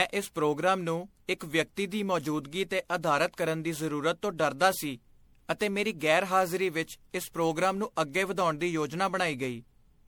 ਇਸ ਪ੍ਰੋਗਰਾਮ ਨੂੰ ਇੱਕ ਵਿਅਕਤੀ ਦੀ ਮੌਜੂਦਗੀ 'ਤੇ ਅਧਾਰਤ ਕਰਨ ਦੀ ਜ਼ਰੂਰਤ ਤੋਂ ਡਰਦਾ ਸੀ ਅਤੇ ਮੇਰੀ ਗ਼ੈਰਹਾਜ਼ਰੀ ਵਿੱਚ ਇਸ ਪ੍ਰੋਗਰਾਮ ਨੂੰ ਅੱਗੇ ਵਧਾਉਣ ਦੀ ਯੋਜਨਾ ਬਣਾਈ ਗਈ।